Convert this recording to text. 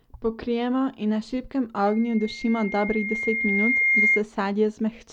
Pokrijemo in na šibkem ognju dušimo dobrih deset minut, da se sadje zmehča.